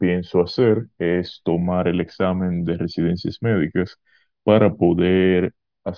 pienso hacer es tomar el examen de residencias médicas para poder